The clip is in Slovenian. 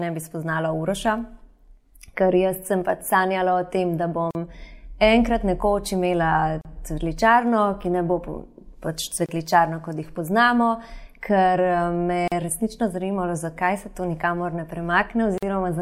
ne bi spoznala Uroša, ker jaz sem pač sanjala o tem, da bom enkrat nekoč imela cvetličarno, ki ne bo pač cvetličarno, kot jih poznamo. Ker um, me je resnično zanimalo, zakaj se to nikamor ne premakne, oziroma